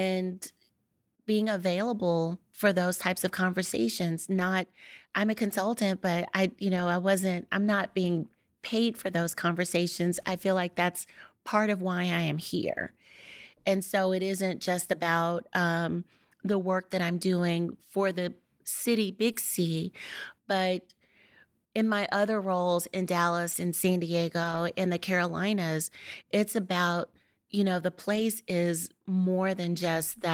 and being available for those types of conversations not i'm a consultant but i you know i wasn't i'm not being paid for those conversations i feel like that's part of why i am here and so it isn't just about um, the work that I'm doing for the city, Big C, but in my other roles in Dallas and San Diego and the Carolinas, it's about, you know, the place is more than just